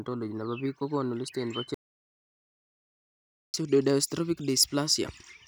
ontology nebo biik kokoonu listini bo Pseudodiastrophic dysplasia